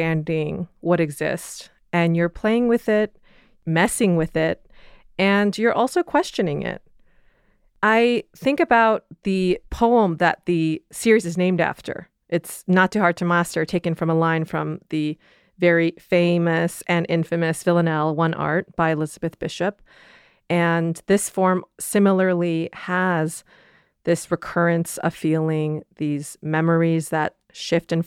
understanding what exists, and you're playing with it, messing with it, and you're also questioning it. I think about the poem that the series is named after. It's Not Too Hard to Master, taken from a line from the very famous and infamous Villanelle One Art by Elizabeth Bishop. And this form similarly has this recurrence of feeling, these memories that shift and